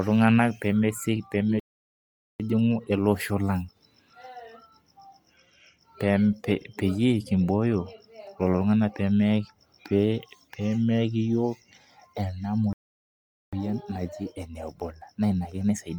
tung'anak peemesioki peemejingu ele osho lang' Peyie kim'boooyo lelo tung'anak peemeeki iyiok ena muoyian naji ene ebola Naa ina ake naisaidia